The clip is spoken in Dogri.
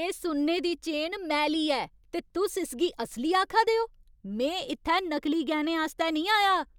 एह् सुन्ने दी चेन मैली ऐ ते तुस इसगी असली आखा दे ओ? में इत्थै नकली गैह्‌नें आस्तै निं आया!